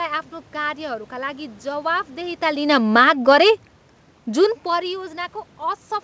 आफ्नो कार्यहरूका लागि जवाफदेहिता लिन माग गरे जुन परियोजनाको